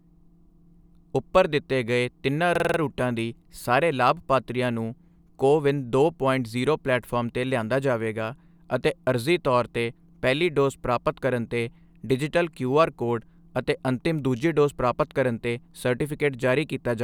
ਉੱਪਰ ਦਿੱਤੇ ਗਏ ਤਿੰਨਾਂ ਰੂਟਾਂ ਦੀ ਸਾਰੇ ਲਾਭਪਾਤਰੀਆਂ ਨੂੰ ਕੋ ਵਿਨ ਦੋ ਪੋਇੰਟ ਜ਼ੀਰੋ ਪਲੇਟਫਾਰਮ ਤੇ ਲਿਆਂਦਾ ਜਾਵੇਗਾ ਅਤੇ ਆਰਜ਼ੀ ਤੌਰ ਤੇ ਪਹਿਲੀ ਡੋਜ਼ ਪ੍ਰਾਪਤ ਕਰਨ ਤੇ ਡਿਜੀਟਲ ਕਿਊਆਰ ਕੋਡ ਅਤੇ ਅੰਤਿਮ ਦੂਜੀ ਡੋਜ਼ ਪ੍ਰਾਪਤ ਕਰਨ ਤੇ ਸਰਟੀਫਿਕੇਟ ਜਾਰੀ ਕੀਤਾ